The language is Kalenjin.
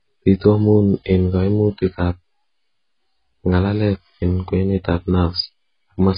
bitu amun en kaimutik ab ngalalet en kwenet ab nerves ak